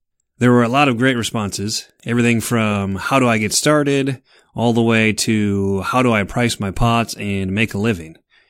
There were a lot of great responses, everything from how do I get started all the way to how do I price my pots and make a living.